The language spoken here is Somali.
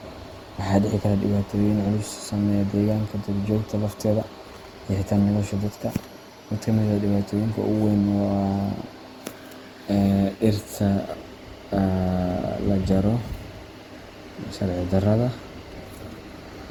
waxaa dhici kara dhibaatooyin culus oo saameeya deegaanka, duurjoogta lafteeda, iyo xitaa nolosha dadka. Mid ka mid ah dhibaatooyinka ugu weyn waa dhirta lajaro sharci darrada ah,